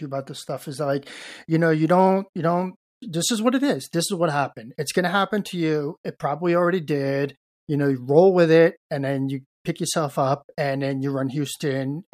you about this stuff is like, you know, you don't you don't this is what it is. This is what happened. It's going to happen to you. It probably already did. You know, you roll with it and then you pick yourself up and then you run Houston